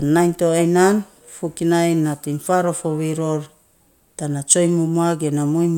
nainy to aya nan fokinai nating faarof ovei ror tana tsoiny mumua ge na muiny